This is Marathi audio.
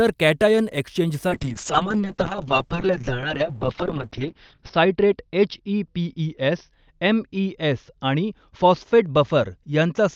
तर कॅटायन एक्सचेंजसाठी सामान्यतः वापरल्या जाणार् या बफरमध्ये सायट्रेट एचइपीइएस एमइएस आणि फॉस्फेट बफर यांचा